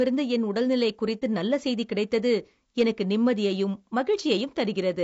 என் உடல்நிலை குறித்து நல்ல செய்தி கிடைத்தது எனக்கு நிம்மதியையும் மகிழ்ச்சியையும் தருகிறது.